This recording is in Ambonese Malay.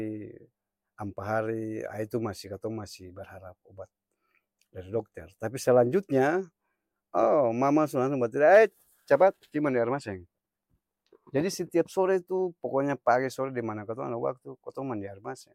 hari, ampa hari, aa itu masi katong masi berharap obat dari dokter, tapi selanjutnya o' mama su langsung batarea aet capat pi mandi aer maseng! Jadi setiap sore itu poko nya page sore dimana katong ada waktu kotong mandi aer maseng,